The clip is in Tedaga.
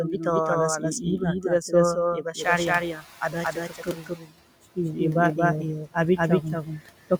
dûnogi tohoo halas yî hunã tigesoo yiga šariya-ã ada-ã četu tûrri abi. Lôko